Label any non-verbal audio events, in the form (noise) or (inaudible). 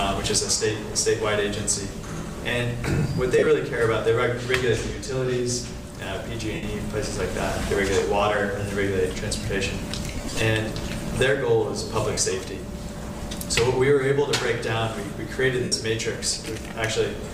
uh, which is a state statewide agency. And (clears throat) what they really care about, they reg regulate the utilities, uh, PG&E, places like that. They regulate water and they regulate transportation. And their goal is public safety. So what we were able to break down, we, we created this matrix. We actually